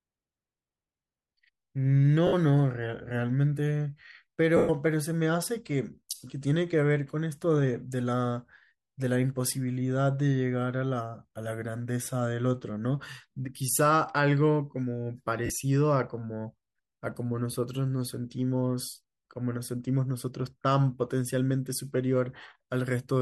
No, no, re- realmente, pero, pero se me hace que, que tiene que ver con esto de, de la, de la imposibilidad de llegar a la, a la grandeza del otro, ¿no? De- Quizá algo como parecido a como, a como nosotros nos sentimos, como nos sentimos nosotros tan potencialmente superior al resto